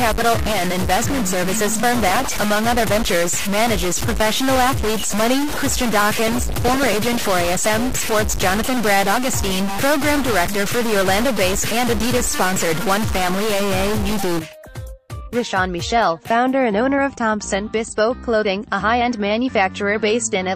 Capital, an investment services firm that, among other ventures, manages professional athletes' money, Christian Dawkins, former agent for ASM Sports Jonathan Brad Augustine, program director for the Orlando-based and Adidas-sponsored One Family AAU team. Rashan Michel, founder and owner of Thompson Bespoke Clothing, a high-end manufacturer based in